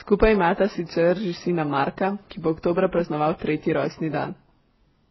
Skupaj imata sicer že sina Marka, ki bo oktobra praznoval tretji rojstni dan.